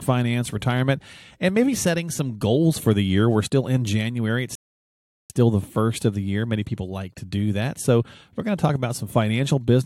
finance, retirement, and maybe setting some goals for the year. We're still in January, it's still the first of the year. Many people like to do that. So, we're going to talk about some financial, business,